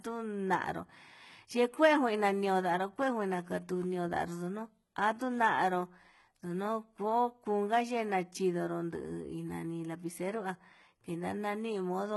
nanró chikue njuina ñonaró chikue njuina katiu ndunaru ñono'o atuuanru ndono koyunai, yenanchindoro nduu inani lapicero ha kina ninani nimodo